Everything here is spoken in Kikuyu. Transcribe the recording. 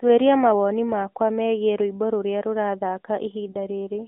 tuuria mawoni makwa meegĩe rwĩmbo rũrĩa rurathaka ĩhĩnda riri